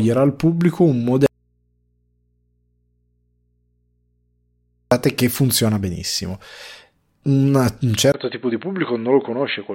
al pubblico un modello scusate, che funziona benissimo. Una, un certo tipo di pubblico non lo conosce quel